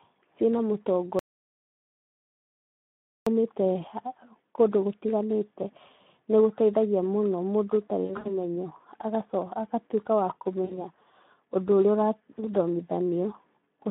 ciĩna mũtongoria, maumĩte kũndũ gũtiganĩte, nĩgũteithagia mũno mũndũ ũtarĩ na ũmenyo, agaco agatuĩka wa kũmenya ũndũ ũrĩa ũrathomithanio,